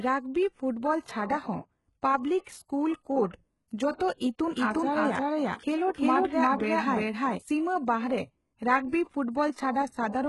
rugby football ᱪᱷᱟᱰᱟ ᱦᱚᱸ public school code ᱡᱚᱛᱚ ᱤᱛᱩᱱ ᱟᱥᱲᱟ ᱨᱮᱭᱟᱜ ᱠᱷᱮᱞᱚᱸᱰ ᱢᱟᱴᱷ ᱨᱮᱭᱟᱜ ᱵᱮᱲᱦᱟᱭ ᱥᱤᱢᱟᱹ ᱵᱟᱦᱨᱮ ᱨᱟᱜᱽᱵᱤ ᱯᱷᱩᱴᱵᱚᱞ ᱪᱷᱟᱰᱟ ᱥᱟᱫᱷᱟᱨᱚᱱ